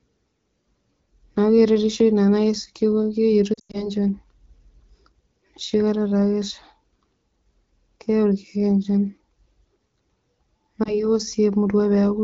neakukeretisho amu keyietu si enchan enoahitaka etiiosiwuo na keyau sii enchanpeaku